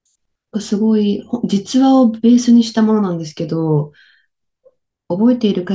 すごい、ほ実話をベースにしたものなんですけど、覚えている